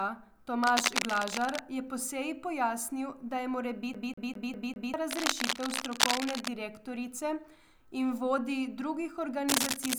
Tomaž Glažar je po seji pojasnil, da je morebitna razrešitev strokovne direktorice in vodij drugih organizacijskih